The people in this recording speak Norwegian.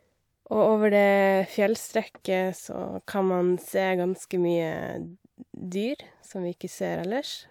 Og over det fjellstrekket så kan man se ganske mye dyr som vi ikke ser ellers.